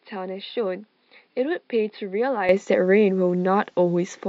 Town has shown IT would pay to realise that rain will not always